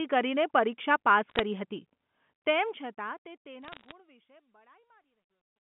કરીને પરીક્ષા પાસ કરી હતી, તેમ છતાં તે તેના ગુણ વિશે બડાઈ મારી રહ્યો છે.